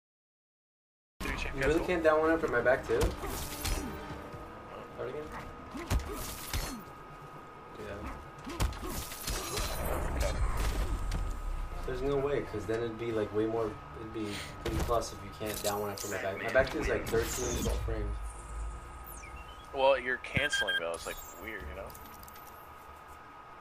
cancel. three trait cancel? You really can't down one up in my back too? Start again? Yeah. There's no way, because then it'd be like way more, it'd be pretty plus if you can't down one after my back. My back is like 13 frames. Well, you're canceling though, it's like weird, you know?